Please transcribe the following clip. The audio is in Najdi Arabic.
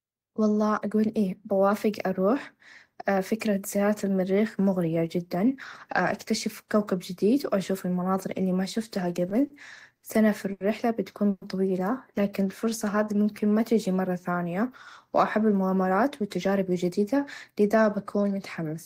و الله أقول إي بوافق أروح فكره زياره المريخ مغريه چدا أكتشف كوكب چديد و أشوف المناظر إلي ما شفتها قبل سنه في الرحله بتكون طويله لاكن الفرصه هاذي ممكن ما تچي مره ثانيه و أحب المغامرات و التچارب الچديده لذا بكون متحمسه.